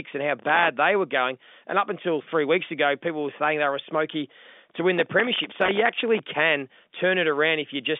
and how bad bad they were going. And up until three weeks ago, people were saying they were smoky to win the premiership. So you actually can turn it around if you just